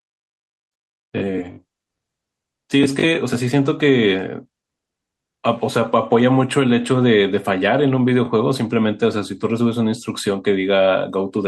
Eh, sí, es que, o sea, sí siento que ap- o sea, apoya mucho el hecho de, de fallar en un videojuego. Simplemente, o sea, si tú recibes una instrucción que diga go to the